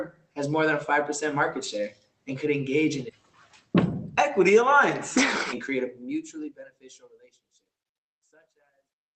has more than a 5% market share and could engage in Equity Alliance and create a mutually beneficial relationship such as we